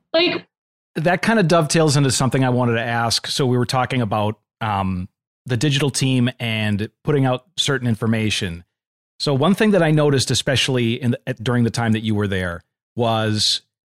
like that kind of dovetails into something i wanted to ask so we were talking about um, the digital team and putting out certain information so one thing that i noticed especially in the, during the time that you were there was